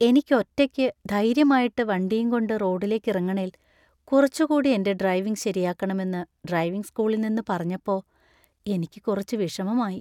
എനിക്ക് ഒറ്റയ്ക്ക് ധൈര്യമായിട്ട് വണ്ടിയും കൊണ്ട് റോഡിലേക്കിറങ്ങണേൽ കുറച്ച് കൂടി എന്‍റെ ഡ്രൈവിംഗ് ശരിയാക്കണമെന്ന് ഡ്രൈവിംഗ് സ്കൂളിൽ നിന്ന് പറഞ്ഞപ്പോ എനിക്ക് കുറച്ച് വിഷമമായി.